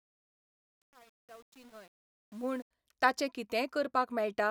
रूच इतलीं वायट जावची न्हय म्हूण ताचें कितेंय करपाक मेळटा?